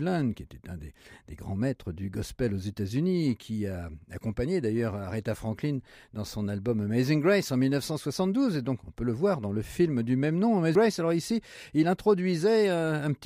Cleveland, qui était un des, grands maîtres du gospel aux États-Unis, qui a accompagné d'ailleurs Aretha Franklin dans son album Amazing Grace en 1972, et donc on peut le voir dans le film du même nom, Amazing Grace. Alors ici, il introduisait euh, un petit